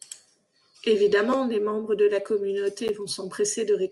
Évidemment, les membres de la communauté vont s'empresser de récolter